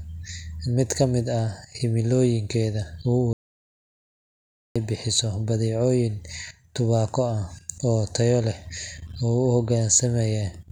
Mid ka mid ah himilooyinka ugu bixiso badeecooyin tubaako ah oo tayo leh, isla markaana waafaqsan